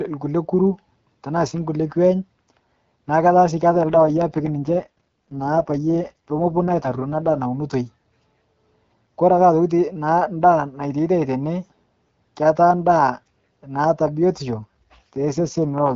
pooki kuru na singuekikeny na ketaa si ildawai epiki ninche naa peyie mepuonu aitaruo ena daa naunitoi. Koree na aitoki ake naa naititai tene ketaa eda naata biotisho too seseni loo